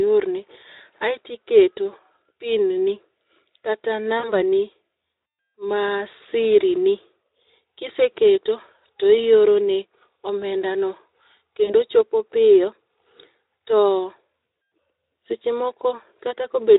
orne kasto iketo pin ni kata namba ni mar siri ni. Kiseketo to ioro ne omenda no kendo chopo piyo. To seche moko kata kobedo